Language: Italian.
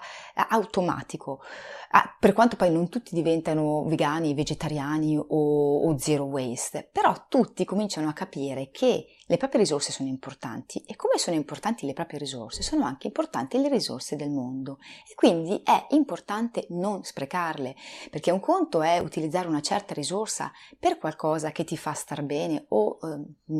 eh, automatico, ah, per quanto poi non tutti diventano vegani, vegetariani o, o zero waste, però tutti cominciano a capire che le proprie risorse sono importanti e come sono importanti le proprie risorse, sono anche importanti le risorse del mondo e quindi è importante non sprecarle, perché è un conto conto è utilizzare una certa risorsa per qualcosa che ti fa star bene o eh,